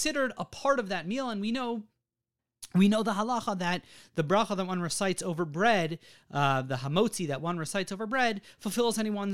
a part of that meal. And we know we know the halacha that the bracha that one recites over bread, uh, the hamotzi that one recites over bread, fulfills anyone's